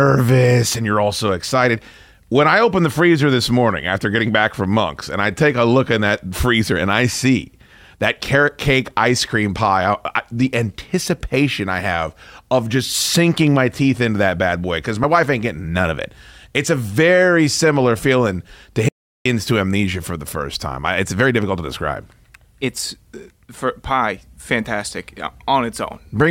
nervous and you're also excited. When I open the freezer this morning after getting back from Monk's and I take a look in that freezer and I see that carrot cake ice cream pie, I, I, the anticipation I have of just sinking my teeth into that bad boy because my wife ain't getting none of it. It's a very similar feeling to hitting skins to amnesia for the first time. I, it's very difficult to describe it's uh, for pie fantastic uh, on its own. Bring